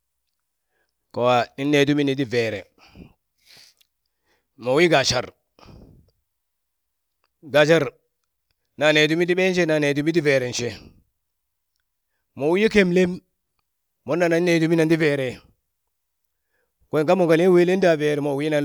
kawa nine tuminin ti vere mowi gashar gashar nane tumi ti ɓen she nane tumi ti veren she mowi ye kemlem monna nan ne tuminan ti vere, kwen ka mon ka ne welen da vere mo wina